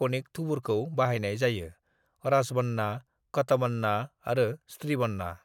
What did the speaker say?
Iconic थुबुरखौ बाहायनाय जायो: राजबन्ना, कटबन्ना आरो स्ट्रीबन्ना।"